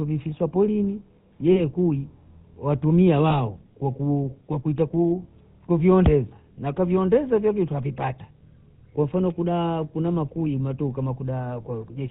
vi fishwa porini, yeye kuyi watumia wao kwa kuitaku kuviondeza na kaviondeza hivyo vitu avipata, kwa mfano kuna makuyi matoka makuda kwa